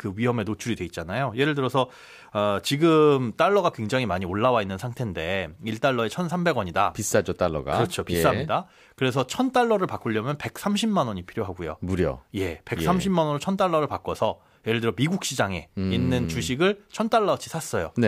그 위험에 노출이 돼 있잖아요. 예를 들어서 어, 지금 달러가 굉장히 많이 올라와 있는 상태인데 1달러에 1,300원이다. 비싸죠, 달러가. 그렇죠. 예. 비쌉니다. 예. 그래서 1,000달러를 바꾸려면 130만 원이 필요하고요. 무려. 예. 130만 원으로 1,000달러를 바꿔서 예를 들어 미국 시장에 음. 있는 주식을 1,000달러어치 샀어요.